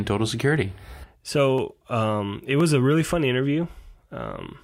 Total Security. So um, it was a really fun interview. Um,